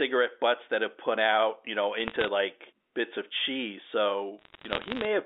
cigarette butts that have put out, you know, into like bits of cheese. So, you know, he may have